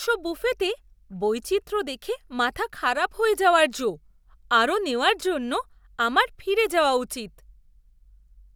Buffet তে বৈচিত্র্য দেখে মাথা খারাপ হয়ে যাওয়ার জো! আরও নেওয়ার জন্য আমার ফিরে যাওয়া উচিত।